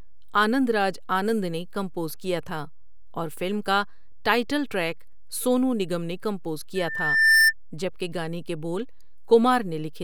آنند راج آنند نے کمپوز کیا تھا اور فلم کا ٹائٹل ٹریک سونو نگم نے کمپوز کیا تھا جبکہ گانے کے بول کمار نے لکھے